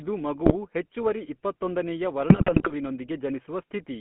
ಇದು ಮಗುವು ಹೆಚ್ಚುವರಿ ಇಪ್ಪತ್ತೊಂದನೇಯ ವರ್ಣತಂತುವಿನೊಂದಿಗೆ ಜನಿಸುವ ಸ್ಥಿತಿ